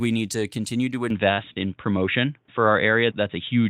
we need to continue to invest in promotion for our area. That's a huge aspect